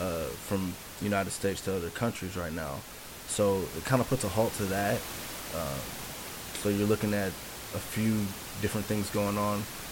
uh, from United States to other countries right now. So it kind of puts a halt to that. Um, so you're looking at a few different things going on.